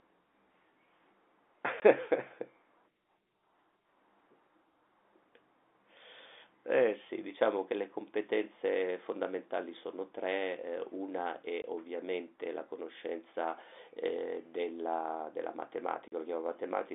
Eh sì, diciamo che le competenze fondamentali sono tre, eh, una è ovviamente la conoscenza eh, della, della matematica, lo chiamo matematica